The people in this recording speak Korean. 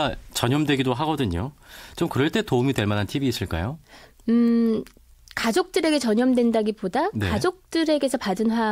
전염되기도 하거든요. 좀 그럴 때 도움이 될 만한 팁이 있을까요? 음, 가족들에게 전염된다기보다 네. 가족들에게서 받은